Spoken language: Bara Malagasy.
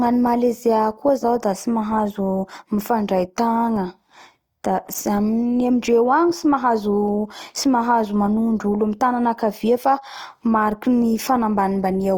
Gnan ny Malesia koa zao da tsy mahazo mifandray tagna da tsy- gnamindreo agny tsy mahazo, tsy mahazo manondro olo amy tagna akavia fa mariky ny fanambanimbania